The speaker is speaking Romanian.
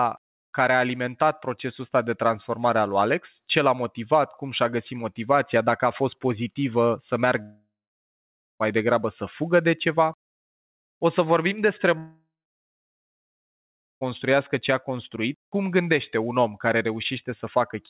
care a alimentat procesul ăsta de transformare al lui Alex, ce l-a motivat, cum și-a găsit motivația, dacă a fost pozitivă să meargă mai degrabă să fugă de ceva. O să vorbim despre construiască ce a construit, cum gândește un om care reușește să facă